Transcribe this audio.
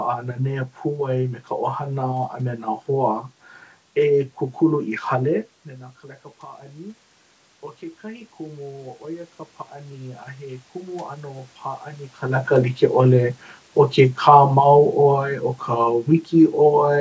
a nānea pū ai me ka ʻohana a me nā hoa. E kūkulu i hale me nā kāleka pāʻani. ʻo kekahi kumu ʻoia ka pāʻani a he mau ʻano pāʻani kāleka like ʻole ʻo ke kāmau ʻoe, ʻo ka ʻuwiki ʻoe